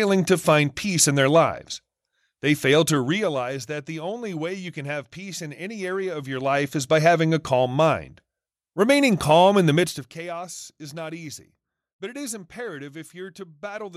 to find peace in their lives. They fail to realize that the only way you can have peace in any area of your life is by having a calm mind. Remaining calm in the midst of chaos is not easy but it is imperative if you're to battle the